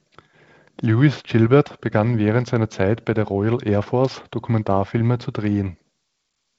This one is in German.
Lewis Gilbert begann während seiner Zeit bei der Royal Air Force Dokumentarfilme zu drehen.